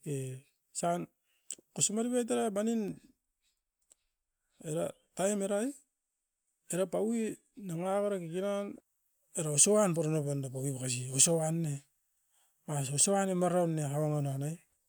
era